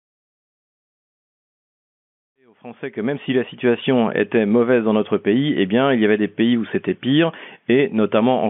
de thérapie qui était censée montrer aux Français que même si la situation était mauvaise dans notre pays, eh bien, il y avait des pays où c'était pire, et notamment en